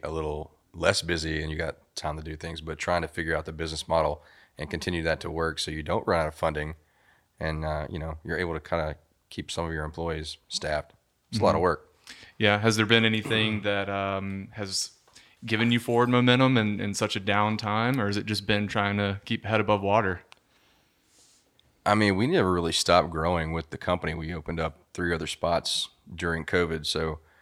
a little less busy and you got time to do things, but trying to figure out the business model and continue that to work so you don't run out of funding, and uh, you know you're able to kind of keep some of your employees staffed. It's mm-hmm. a lot of mm-hmm. work yeah, has there been anything that um, has given you forward momentum in, in such a down time, or has it just been trying to keep head above water? I mean, we never really stopped growing with the company. We opened up three other spots during COVID, so